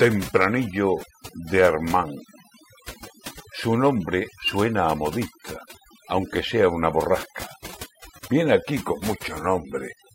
Tempranillo de Armán. Su nombre suena a modista, aunque sea una borrasca. Viene aquí con mucho nombre,